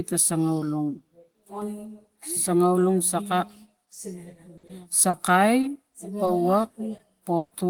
ta sangaulong. Sangaulong saka sakai, powak, potul,